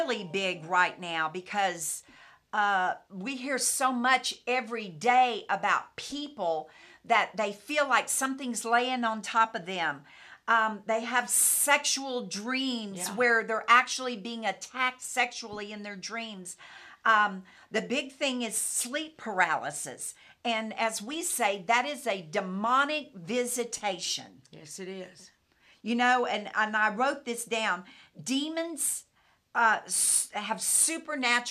big right now because uh, we hear so much every day about people that they feel like something's laying on top of them. Um, they have sexual dreams yeah. where they're actually being attacked sexually in their dreams. Um, the big thing is sleep paralysis. And as we say, that is a demonic visitation. Yes, it is. You know, and, and I wrote this down demons uh, have supernatural